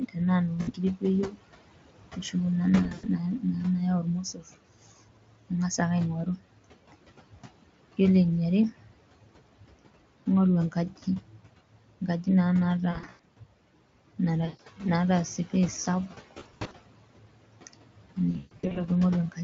tenaa noo inkirik duo iyeu ashu kuna na na na naayau irmosor ing'asa ake aing'oru. Iyiolo eniare, ing'oru enkaji enkaji naa naata nara nara naata sipace sapuk. Ni iyiolo piing'oru enkaji,